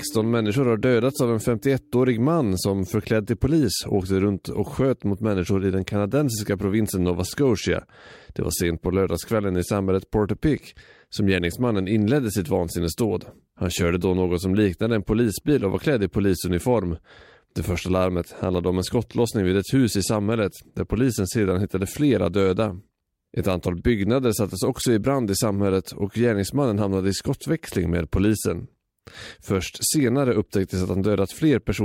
16 människor har dödats av en 51-årig man som förklädd till polis åkte runt och sköt mot människor i den kanadensiska provinsen Nova Scotia. Det var sent på lördagskvällen i samhället port Portapic som gärningsmannen inledde sitt vansinnesdåd. Han körde då något som liknade en polisbil och var klädd i polisuniform. Det första larmet handlade om en skottlossning vid ett hus i samhället där polisen sedan hittade flera döda. Ett antal byggnader sattes också i brand i samhället och gärningsmannen hamnade i skottväxling med polisen. Först senare upptäcktes att han dödat fler personer